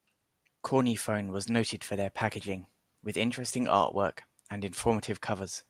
Kornyfone was noted for their packaging, with interesting artwork and informative covers.